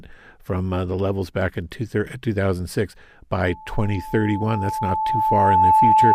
uh, from uh, the levels back in two thir- 2006 by 2031. That's not too far in the future.